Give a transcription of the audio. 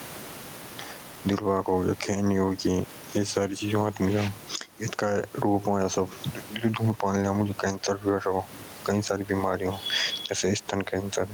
मुह का केंसर आदि बिमारी या